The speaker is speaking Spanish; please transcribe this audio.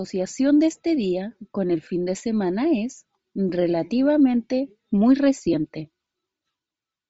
asociación de este día con el fin de semana es, relativamente, muy reciente.